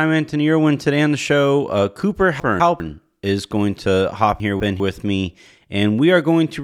I'm Anthony Irwin. Today on the show, uh, Cooper Halpern is going to hop in here with me, and we are going to